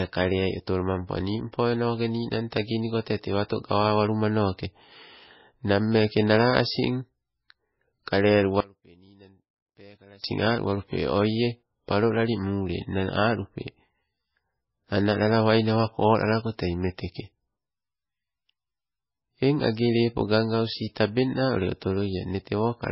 kaleai otolomampo, nimponoke ninang taginiko te tewato gawawalumanoke, nammeke nala asing kaleluwalupe, asin aluwalupe oie palolali mule nnang alupe, analalawaina kolalako tei meteke. Eng age lepo gaugausi tabeng na ule otolo nne tewo